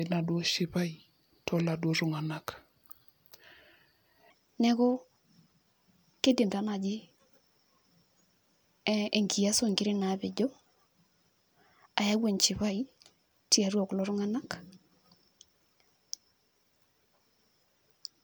enaduo shipai, toladuo tung'anak. Neeku, kidim taa naji enkias onkiri napejo, ayau enchipai tiatua kulo tung'anak,